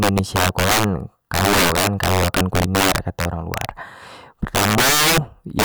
indonesia ko kayo kan kayo akan kuliner kato orang luar pertamo